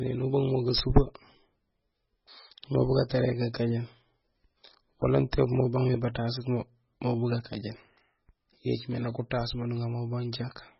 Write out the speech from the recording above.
néni ubang mo gasupee mo bugatariya gakajéén. Wala nutééb mo ubang mé batasut mo, mo bugakajéén. Yo écimé nak uyaas mo nuŋa mo ubang jaak